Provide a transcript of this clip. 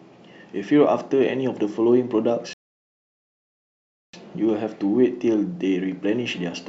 if you're after any of the following products you'll have to wait till they replenish their stock